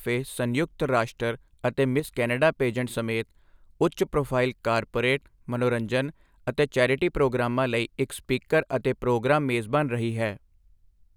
ਸੰਯੁਕਤ ਰਾਸ਼ਟਰ ਅਤੇ ਮਿਸ ਕੈਨੇਡਾ ਪੇਜੈਂਟ ਸਮੇਤ ਉੱਚ ਪ੍ਰੋਫਾਈਲ ਕਾਰਪੋਰੇਟ, ਮਨੋਰੰਜਨ ਅਤੇ ਚੈਰਿਟੀ ਪ੍ਰੋਗਰਾਮਾਂ ਲਈ ਇੱਕ ਸਪੀਕਰ ਅਤੇ ਪ੍ਰੋਗਰਾਮ ਮੇਜ਼ਬਾਨ ਰਹੀ ਹੈ।